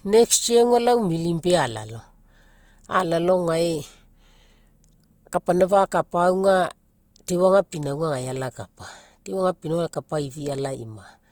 next year aga lau milne bay ala lao. Ala lao gae, kapaina fakapa aga deo ega pinauga gae alakapa. Deo ega pinauga alakapa ifia ala'ima.